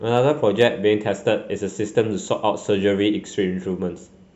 another project being tested is a system to sort out surgery